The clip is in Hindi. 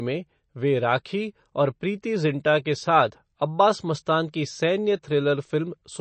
में, वे राखी और प्रीति ज़िंटा के साथ अब्बास मस्तान की सैन्य थ्रिलर फिल्म